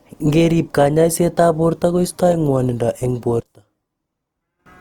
Ngerib kanyaiset ab borto koistai ng'wanindo eng borto